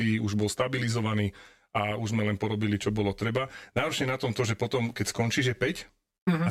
už bol stabilizovaný a už sme len porobili, čo bolo treba. Najhoršie na tom to, že potom, keď skončíš, že 5, Uh-huh. A